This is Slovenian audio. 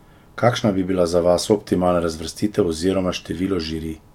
Kakšna bi bila za vas optimalna razvrstitev oziroma število žirij?